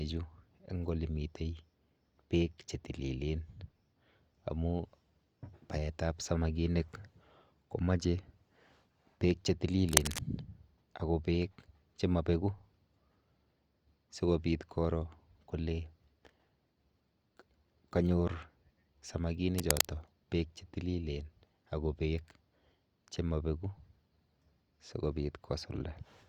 eng' olemite beek chetililen amu baetap samakinik komeche beek chetililen ako beek chemapeku sikobit koro kole kanyor samakinichoto beek chetililen ako beek chemabeku sikobit kosulda.